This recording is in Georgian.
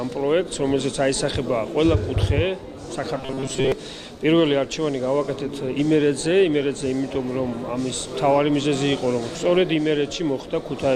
ამ პროექტს, რომელზეც აისახება ყველა კუთხე საქართველოსი. პირველი არჩევანი გავაკეთეთ იმერეთზე, იმერეთზე იმიტომ რომ ამის თავი მიზეზი იყო რომ სწორედ იმერეთში მოხდა